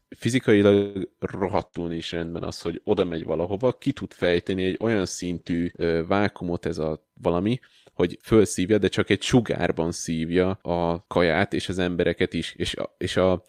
Fizikailag rohadtul is rendben az, hogy oda megy valahova, ki tud fejteni egy olyan szintű vákumot ez a valami, hogy fölszívja, de csak egy sugárban szívja a kaját és az embereket is, és a, és a